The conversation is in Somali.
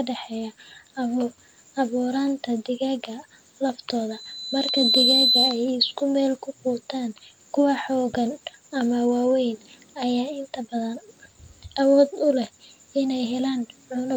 dhex abuuranta digaagga laftooda. Marka digaagga ay isku meel ku quutaan, kuwa xooggan ama waaweyn ayaa inta badan awood u leh inay helaan cunno